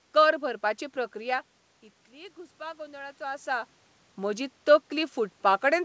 कर भरपाची प्रक्रिया इतली घुस्पागोंदळाचो आसा, म्हजी तकली फुटपाकडेन